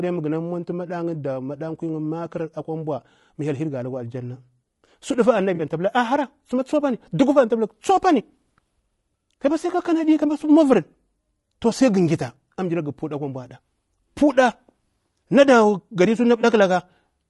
ghana muntu maɓa 'ya makar akwa bwa ga lukwa aljanna, sudufa annabi antu tsa pila ahara duku fa antu tsapila tsu pani kamdah hara kanadi sai gha ghita ambula kara puɗa akwa ki, puɗa ambula kara nada gari na ɗaku laka